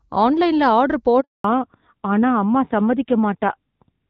ஆன்லைன்ல ஆர்டர் போடலாம் ஆனா அம்மா சம்மதிக்க மாட்டா.